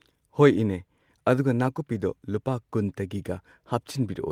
ꯍꯣꯏ ꯏꯅꯦ ꯑꯗꯨꯒ ꯅꯥꯀꯨꯞꯄꯤꯗꯣ ꯂꯨꯄꯥ ꯀꯨꯟꯇꯒꯤꯒ ꯍꯥꯞꯆꯟꯕꯤꯔꯛꯑꯣ